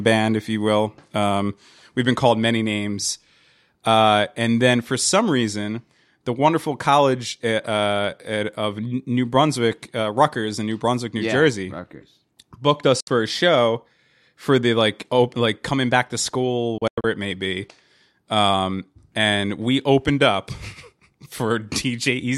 band, if you will. Um, we've been called many names. Uh, and then for some reason, the wonderful college uh, uh of New Brunswick, uh, Rutgers in New Brunswick, New yeah, Jersey, Rutgers. booked us for a show for the like op- like coming back to school, whatever it may be. Um, and we opened up for DJ E-Z